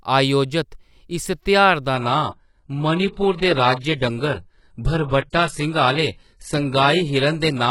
आयोजत इस तेहार दा नांऽ मणिपुर दे राज्य डंगर, भरभट्टा सिंग्ग आह्‌‌‌ले संगाई हिरन दे